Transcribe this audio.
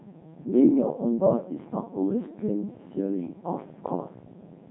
being your own boss is not always plain sailing of course